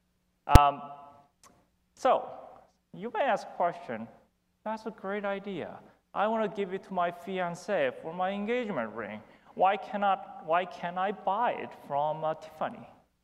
Um, so you may ask question, that's a great idea. I want to give it to my fiance for my engagement ring. Why cannot, why can't I buy it from uh, Tiffany,